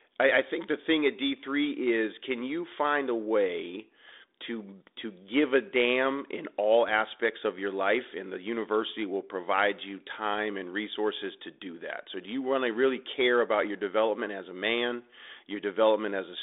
I, I think the thing at D three is can you find a way to to give a damn in all aspects of your life and the university will provide you time and resources to do that. So do you want to really care about your development as a man, your development as a